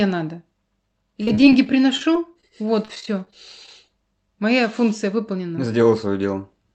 надо? Я хм. деньги приношу, вот, все. Моя функция выполнена. Сделал свое дело.